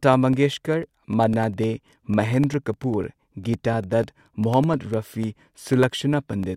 Mangeshkar, Manna Dey, Mahendra Kapoor, Geeta Dutt, Mohammed Rafi, Sulakshana Pandit